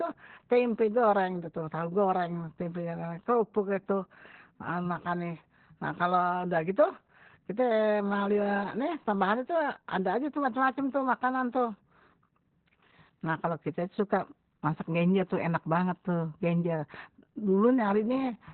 tempe goreng. Tahu goreng, tempe kerupuk itu. Kalau udah gitu, tambahan itu ada macam-macam makanan. Kalau kite suka masak genjer itu enak banget. Dulu nyarinye